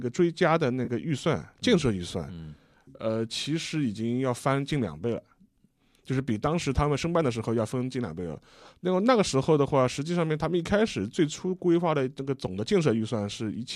个追加的那个预算，建设预算，呃，其实已经要翻近两倍了。就是比当时他们申办的时候要分近两倍了。那么那个时候的话，实际上面他们一开始最初规划的这个总的建设预算是一